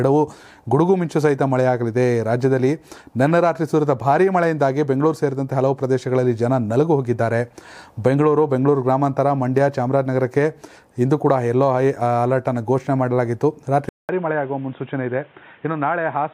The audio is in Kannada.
ಗಡುವು ಗುಡುಗು ಮಿಂಚು ಸಹಿತ ಮಳೆಯಾಗಲಿದೆ ರಾಜ್ಯದಲ್ಲಿ ನಿನ್ನೆ ರಾತ್ರಿ ಸುರಿದ ಭಾರೀ ಮಳೆಯಿಂದಾಗಿ ಬೆಂಗಳೂರು ಸೇರಿದಂತೆ ಹಲವು ಪ್ರದೇಶಗಳಲ್ಲಿ ಜನ ನಲುಗು ಹೋಗಿದ್ದಾರೆ ಬೆಂಗಳೂರು ಬೆಂಗಳೂರು ಗ್ರಾಮಾಂತರ ಮಂಡ್ಯ ಚಾಮರಾಜನಗರ ಇಂದು ಕೂಡ ಎಲ್ಲೋ ಹೈ ಅಲರ್ಟನ್ನು ಘೋಷಣೆ ಮಾಡಲಾಗಿತ್ತು ರಾತ್ರಿ ಭಾರಿ ಮಳೆಯಾಗುವ ಮುನ್ಸೂಚನೆ ಇದೆ ಇನ್ನು ನಾಳೆ ಹಾಸನ